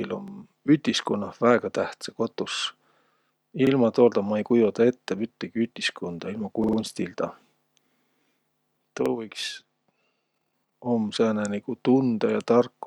um ütiskunnah väega tähtsä kotus. Ilma tooldaq ma ei kujodaq ette üttegi ütiskunda, ilma kunstildaq. Tuu iks um sääne nigu tundõ ja tarkusõ